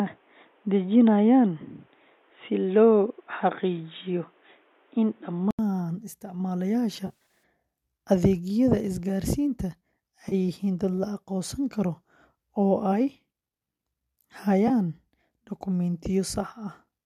dejinayaan si loo xaqiijiyo in dhammaan isticmaalayaasha adeegyada isgaarsiinta ay yihiin dad la aqoonsan karo oo ay hayaan dukumentiyo sax ah.